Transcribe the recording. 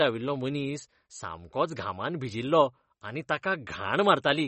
राविल्लो मनीस सामकोच घामान भिजील्लो आनी ताका घाण मारतली.